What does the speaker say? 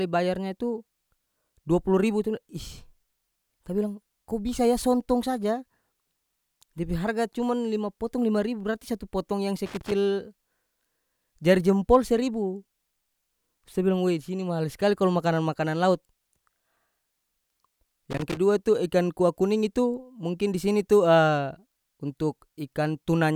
bayarnya itu dua pulu ribu tu ish ta bilang ko bisa ya sontong saja dia pe harga cuman lima potong lima ribu berarti satu potong yang sekecil jari jempol seribu saya bilang woe di sini mahal skali kalo makanan-makanan laut yang kedua tu ikan kua kuning itu mungkin di sini tu untuk ikan tunanya